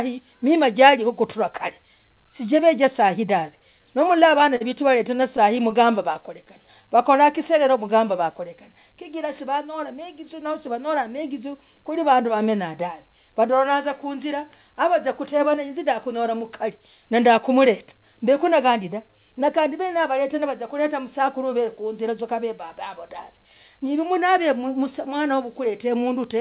vulai mimaah jalikutra kar jivezasai dahv. nooo. lolahvanaa vetu wahirana sai mgambah wakurekana chigirah sinyolah megizoo kwiri vanduu wamenya dahv wadolana kuizirah naziakuvena inz ndakunyolah mkarii ndamretah. mbeku navandii dah! Nakandii wenyena wetane navazia kureta sakuruu vekuzira vuzaa kav babah avooo dahv nivenavemwana hukulete ujakutevaa